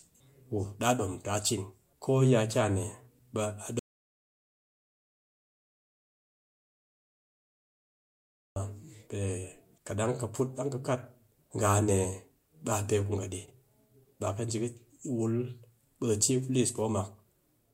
ku daa dom ta cin ko ya ki a ne, daa pe kat dang ka put dang kɨ kat ngha a ne ɓe a pe ku ngha di, ɓa kɨ ji ka wul ɓe ka ci ku liis poo mak